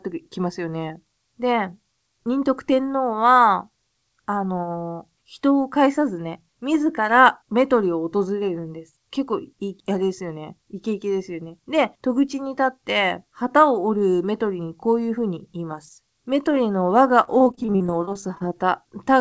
てきますよね。で、仁徳天皇は、あのー、人を介さずね、自らメトリを訪れるんです。結構いい、あれですよね。イケイケですよね。で、戸口に立って、旗を折るメトリにこういうふうに言います。メトリの我が大君の下ろす旗、他